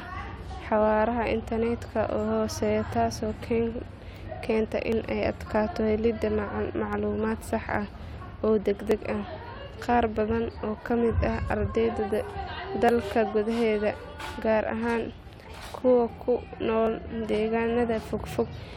xawaaraha internetka oo hooseeya taasoo keenta in ay adkaato helidda macluumaad sax ah oo degdeg ah. Qaar badan oo ka mid ah ardayda dalka gudaheeda gaar ahaan kuwa ku nool deegaanada fog fog